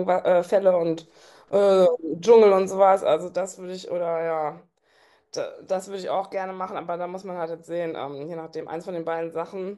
Regenfälle und äh, Dschungel und sowas. Also das würde ich, oder ja, da, das würde ich auch gerne machen. Aber da muss man halt jetzt sehen, ähm, je nachdem, eins von den beiden Sachen